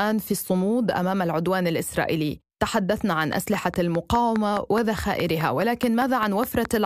في الصمود أمام العدوان الإسرائيلي تحدثنا عن أسلحة المقاومة وذخائرها ولكن ماذا عن وفرة